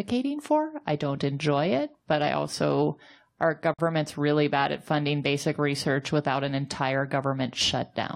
advocating for. I don't enjoy it, but I also our government's really bad at funding basic research without an entire government shutdown